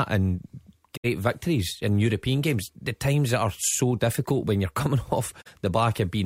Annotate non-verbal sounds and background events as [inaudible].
and great victories in European games. The times that are so difficult when you're [laughs] coming off the back of being